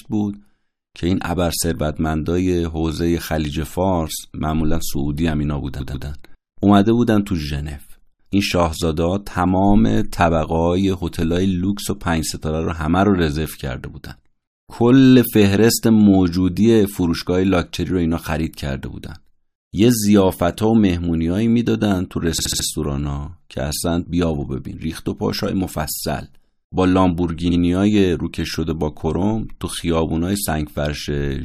بود که این ابر ثروتمندای حوزه خلیج فارس معمولا سعودی هم اینا بودن اومده بودن تو ژنو این شاهزاده تمام طبقه های های لوکس و پنج ستاره رو همه رو رزرو کرده بودن کل فهرست موجودی فروشگاه لاکچری رو اینا خرید کرده بودن یه زیافت ها و مهمونی هایی میدادن تو رستوران ها که اصلا بیا و ببین ریخت و های مفصل با لامبورگینی های روکش شده با کروم تو خیابون های سنگ فرش